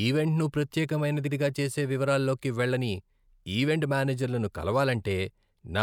ఈవెంట్ను ప్రత్యేకమైనదిగా చేసే వివరాల్లోకి వెళ్ళని ఈవెంట్ మేనేజర్లను కలవాలంటే